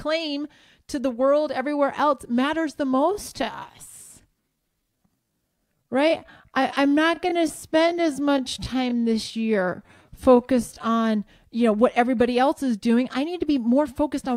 claim to the world everywhere else matters the most to us right? I, am not going to spend as much time this year focused on, you know, what everybody else is doing. I need to be more focused on